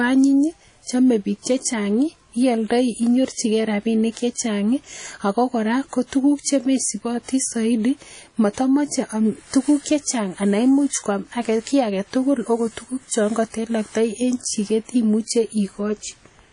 anyiny chome bik chechang ioldoi inyorchigee rabinik chechang ako koraa ko tukuk chemesibotii soiti motomoche tukuk chechang ana imuch kwam kii agetutuk akot tukuk chon koteloktoi en chiket imuche ikoji.